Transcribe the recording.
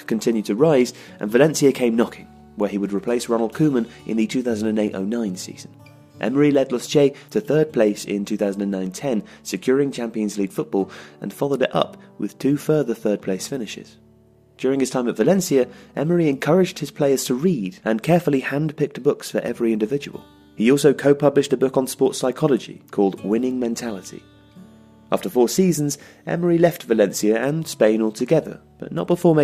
continued to rise, and Valencia came knocking, where he would replace Ronald Koeman in the 2008 09 season. Emery led Los Che to third place in 2009 10, securing Champions League football, and followed it up with two further third place finishes. During his time at Valencia, Emery encouraged his players to read and carefully handpicked books for every individual. He also co published a book on sports psychology called Winning Mentality. After four seasons, Emery left Valencia and Spain altogether, but not before